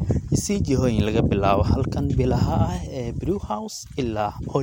i sii jihooyin laga bilaabo halkan bilaha bilaha ah ee brewhouse ilaa